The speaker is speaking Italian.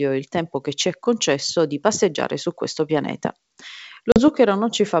il tempo che ci è concesso di passeggiare su questo pianeta. Lo zucchero non ci fa